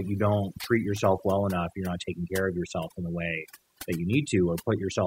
you don't treat yourself well enough, you're not taking care of yourself in the way that you need to or put yourself